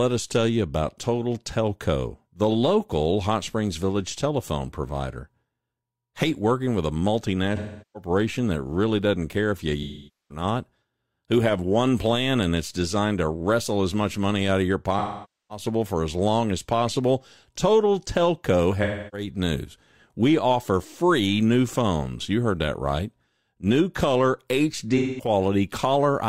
let us tell you about Total Telco, the local Hot Springs Village telephone provider. Hate working with a multinational corporation that really doesn't care if you use not? Who have one plan and it's designed to wrestle as much money out of your pocket possible for as long as possible? Total Telco has news. We offer free new phones. You heard that right new color, HD quality, caller